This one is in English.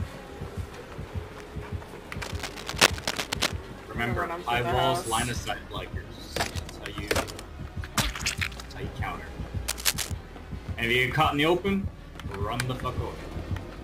Remember, high walls, line of sight blockers. That's how you, that's how you counter. And if you get caught in the open, run the fuck away.